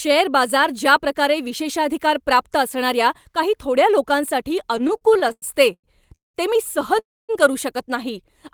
share बाजार ज्याप्रकारे विशेषाधिकार प्राप्त असणाऱ्या काही थोड्या लोकांसाठी अनुकूल असते ते मी सहन करू शकत नाही